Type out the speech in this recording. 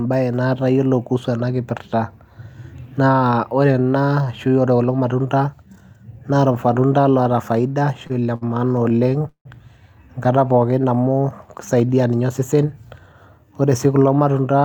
naata tialo enakipirta naa ore ena naa irmatunda oota faida enkata